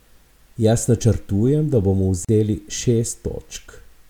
Jaz načrtujem, da bomo vzeli šest točk.